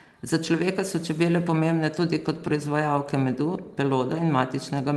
Za človeka so čebele pomembne tudi kot proizvajalke medu, peloda in matičnega